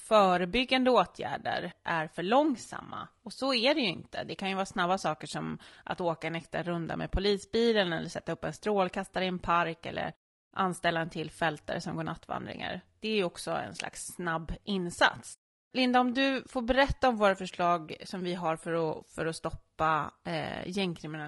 förebyggande åtgärder är för långsamma. Och så är det ju inte. Det kan ju vara snabba saker som att åka en extra runda med polisbilen eller sätta upp en strålkastare i en park eller anställa en till fältare som går nattvandringar det är ju också en slags snabb insats. Linda, om du får berätta om våra förslag som vi har för att, för att stoppa eh, gängkriminaliteten